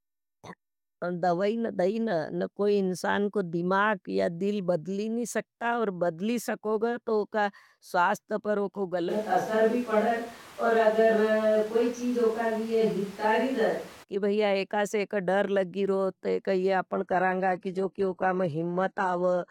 दवाई न दाई न कोई इन्सान को दिमाग या दिल बदली नी सकता। और बदली सकोगा तो उका स्वास्थ पर उको गलत असर भी पड़े। और अगर कोई चीज उका लिए हितकारी रहे। कि भाईया एकासे एका डर लगी रो ते कहे। ताऊ ईके लिए अपन करंगा। की जो की ओखा माँ हिम्मत ए।